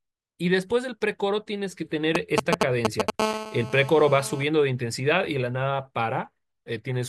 y después del precoro tienes que tener esta cadencia. El precoro va subiendo de intensidad y de la nada para. Eh, tienes